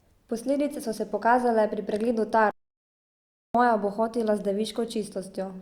Posledice so se pokazale pri pregledu tarč, moja bohotila z deviško čistostjo.